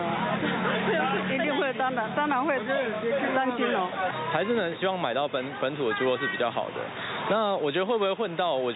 会一定会，当然当然会担心哦。还是能希望买到本本土的猪肉是比较好的。那我觉得会不会混到？我